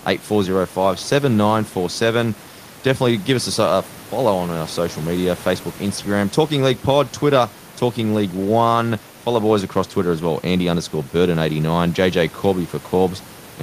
8405 7947. Definitely give us a, a follow on our social media, Facebook, Instagram, Talking League Pod, Twitter, Talking League One. Follow boys across Twitter as well, Andy underscore Burden89, JJ Corby for Corbs,